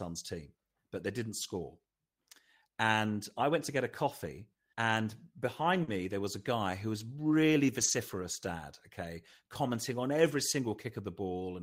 son's team, but they didn't score. And I went to get a coffee. And behind me, there was a guy who was really vociferous dad, okay, commenting on every single kick of the ball